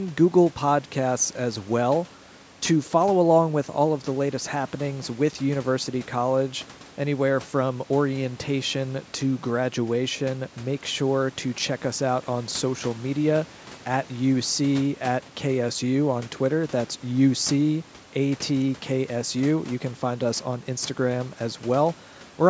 Google Podcasts as well. To follow along with all of the latest happenings with University College, anywhere from orientation to graduation, make sure to check us out on social media at UC at KSU on Twitter. That's UC ATKSU. You can find us on Instagram as well. We're